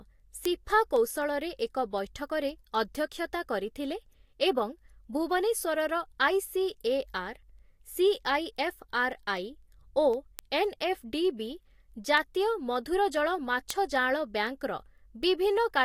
Shifa କୌଶଳରେ ଏକ ବୈଠକରେ ଅଧ୍ୟକ୍ଷତା କରିଥିଲେ ଏବଂ ଭୁବନେଶ୍ୱରର ଆଇ.ସି.ଏ.ଆର୍‌., ସି.ଆଇ.ଏଫ୍‌.ଆର୍‌.ଆଇ., ଓ ଏନ୍‌.ଏଫ୍‌.ଡି.ବି. ଜାତୀୟ ମଧୁର ଜଳ ମାଛ ଜାଆଁଳ ବ୍ୟାଙ୍କ୍‌ର ବିଭିନ୍ନ